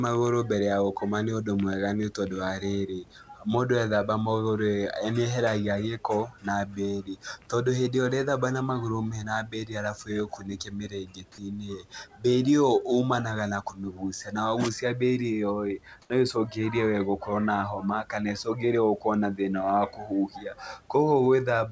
magũrũ mbere ya gũkoma nĩ ũndũ mwega nĩ tondũ wa rĩrĩ, mũndũ ethamba magũrũ-ĩ nĩeheragia gĩko na mbĩri, tondũ hĩndĩ ĩrĩa ũrethamba na magũrũ mena mbĩri arabu wĩkunĩke mĩrĩngĩti-inĩ ĩ, mbĩri ĩyo umanaga na kũmĩgucia na wagucia mbĩri ĩyo-ĩ no ĩcungĩrĩrie wee gũkorwo na homa kana ĩcũngĩrĩrie gũkorwo na thĩna wa kũhuhia, kuoguo gwĩthamba-ĩ